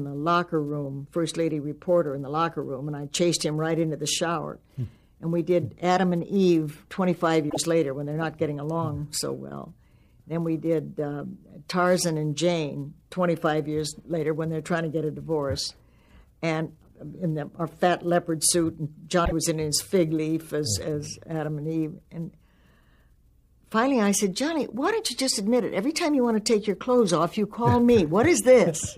the locker room, first lady reporter in the locker room, and I chased him right into the shower. Hmm and we did Adam and Eve 25 years later when they're not getting along so well. Then we did uh, Tarzan and Jane 25 years later when they're trying to get a divorce, and um, in the, our fat leopard suit, and Johnny was in his fig leaf as as Adam and Eve, and finally I said, Johnny, why don't you just admit it? Every time you want to take your clothes off, you call me. What is this?